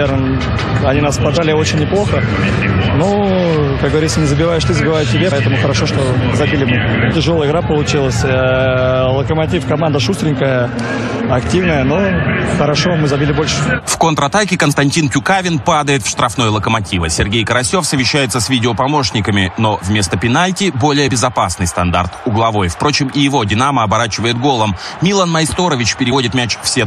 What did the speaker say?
наверное, они нас поджали очень неплохо. Ну, Но как говорится, не забиваешь ты, забивают тебе, поэтому хорошо, что забили мы. Тяжелая игра получилась. Э, локомотив команда шустренькая, активная, но хорошо, мы забили больше. В контратаке Константин Тюкавин падает в штрафной локомотива. Сергей Карасев совещается с видеопомощниками, но вместо пенальти более безопасный стандарт угловой. Впрочем, и его «Динамо» оборачивает голом. Милан Майсторович переводит мяч в сетку